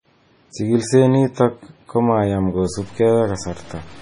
Chikileshet nitok ko mayam kosubgei ak kasarta